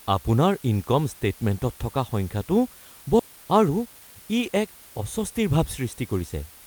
আপোনাৰ ইনকম ষ্টেটমেণ্টত থকা সংখ্যাটো আৰু ই এক অস্বস্তিৰ ভাৱ সৃষ্টি কৰিছে।